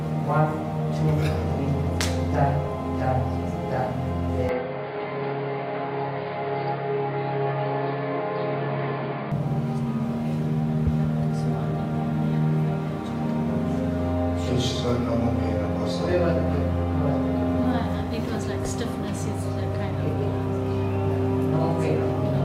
One, two, three, done, done, done, then. Ci sono momenti